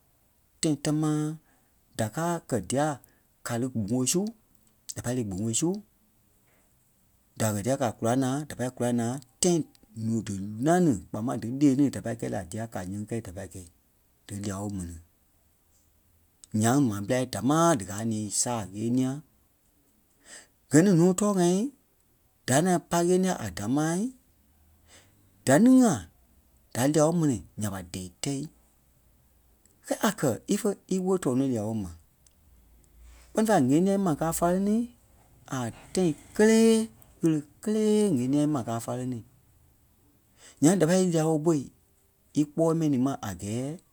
Tãi támaa da káa kɛ́ dîa ká lí gboŋoi su da pài liî kpoŋoi su. Da kɛ́ díyɛɛ ká kula naa da pâi kula naa tãi nuu di- ǹâŋ ní kpaa máŋ dí lee ní da pâi kɛ̂i la dîa ka nyiŋí kɛ̀i da pâi gɛ̂i dí lia-woo mɛnii. Nyaŋ maa ɓelai dámaa dí káa ní saa ɣɛniɛ. Gɛ́ ní núui tɔ̂ɔ-ŋai da naa pâi ɣeniɛ a damaa, da ni ŋai da lia-woo mɛnii nya ɓa dɛi tɛ́i. Kɛ́ɛ a kɛ́ ífe íwoli tɔɔ ni lia-wóo ma kpɛ́ni fêi la ɣeniɛ maa ka fálenii a tãi kelee ɣele kelee ɣeniɛ ma ka fálenii. Nyaŋ da pai ília-woo ɓó íkpɔɔi mɛni ma a gɛɛ